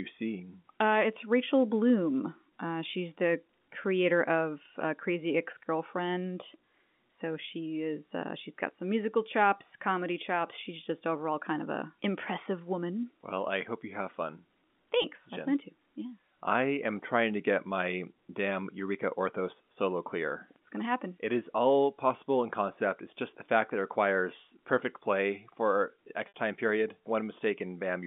seeing? Uh, it's Rachel Bloom. Uh, she's the creator of uh, Crazy Ex Girlfriend. So she is. Uh, she's got some musical chops, comedy chops. She's just overall kind of a impressive woman. Well, I hope you have fun. Thanks. Jen. I plan to. Yeah. I am trying to get my damn Eureka Orthos solo clear going to happen. It is all possible in concept. It's just the fact that it requires perfect play for X time period. One mistake and bam,